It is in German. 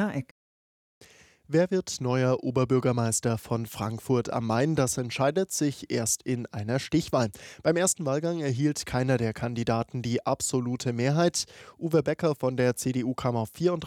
Eck. Wer wird neuer Oberbürgermeister von Frankfurt am Main? Das entscheidet sich erst in einer Stichwahl. Beim ersten Wahlgang erhielt keiner der Kandidaten die absolute Mehrheit. Uwe Becker von der CDU kam auf